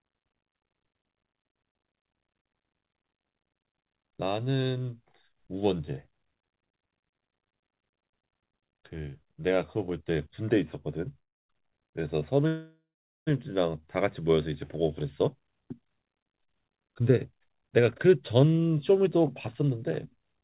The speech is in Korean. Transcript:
나는 우원재 그 내가 그거 볼 때 군대 있었거든 그래서 선우님들이랑 다 같이 모여서 이제 보고 그랬어 근데 내가 그 전 쇼미도 봤었는데